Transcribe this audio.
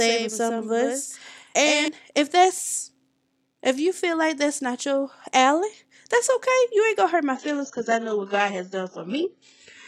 saving some of us. And if that's if you feel like that's not your alley, that's okay. You ain't gonna hurt my feelings, cause I know what God has done for me,